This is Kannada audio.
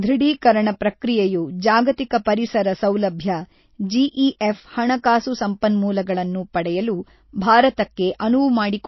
ದೃಢೀಕರಣ ಪ್ರಕ್ರಿಯೆಯು ಜಾಗತಿಕ ಪರಿಸರ ಸೌಲಭ್ಯ ಜಿಇಎಫ್ ಹಣಕಾಸು ಸಂಪನ್ಮೂಲಗಳನ್ನು ಪಡೆಯಲು ಭಾರತಕ್ಕೆ ಅನುವು